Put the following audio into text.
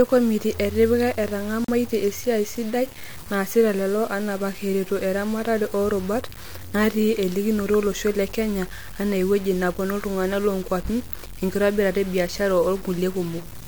Komitii etipika etangamaitia esiai sidai naasita lelo anapak eretu eramatare oo rubata natii "Elikinoto olosho le Kenya enaa eweji naponu iltunganak loonkuapi, enkitobirata e biashara ongulia kumok."